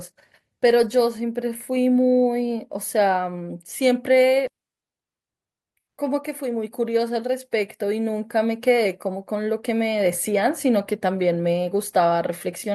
Pero yo siempre fui muy, o sea, mm, siempre como que fui muy curiosa al respecto y nunca me quedé como con lo que me decían, sino que también me gustaba reflexionar